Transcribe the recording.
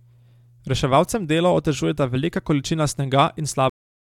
Reševalcem delo otežujeta velika količina snega in slaba